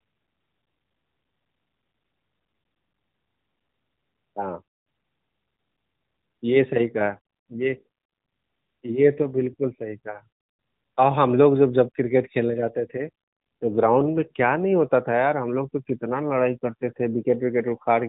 हाँ ये सही कहा ये ये तो बिल्कुल सही कहा और हम लोग जब जब क्रिकेट खेलने जाते थे तो ग्राउंड में क्या नहीं होता था यार हम लोग तो कितना लड़ाई करते थे विकेट विकेट उखाड़